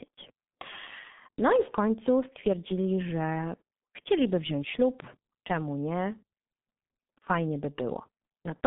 No i w końcu stwierdzili, że chcieliby wziąć ślub, czemu nie? Fajnie by było.